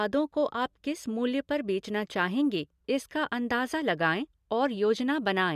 को आप किस मूल्य पर बेचना चाहेंगे इसका अंदाज़ा लगाएँ और योजना बनाएँ।